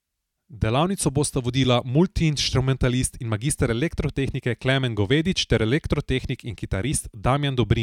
Delavnico bosta vodila multiinštrumentalist in magister elektrotehnike Klemen Govedič ter elektrotehnik in kitarist Damjan Dobrina.